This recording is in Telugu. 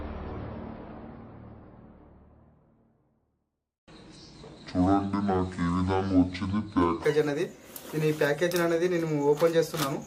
చూడండి నాకు ఏ విధంగా వచ్చింది ప్యాకేజ్ అనేది నేను ఈ ప్యాకేజ్ అనేది నేను ఓపెన్ చేస్తున్నాను